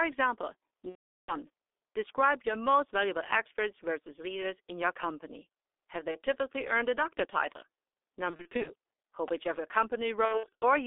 example, one, describe your most valuable experts versus leaders in your company. Have they typically earned a doctor title? Number two, for which of your company roles or